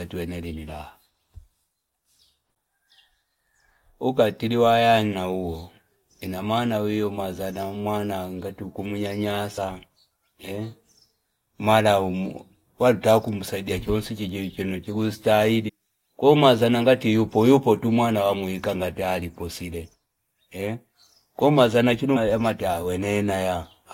wene aliniraha ukatili wa yana uwe inoma na mwana wiya amazana ngati ukumnyanyasa e mara wala utikumsaidia chonsi chino chikustahiri ka umazana ngati yupo yupo mwana wamwika ngati alipo sile eh! ko umazana chino yamati wene yana ya